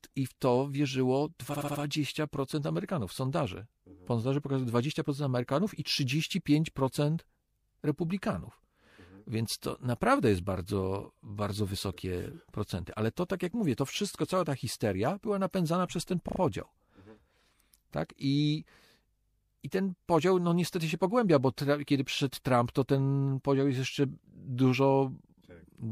i w to wierzyło 20% Amerykanów, sondaże. Sondaże pokazują 20% Amerykanów i 35% Republikanów. Mhm. Więc to naprawdę jest bardzo, bardzo wysokie procenty. Ale to, tak jak mówię, to wszystko, cała ta histeria była napędzana przez ten podział. Mhm. Tak? I, i ten podział, no niestety się pogłębia, bo tra- kiedy przyszedł Trump, to ten podział jest jeszcze dużo tak.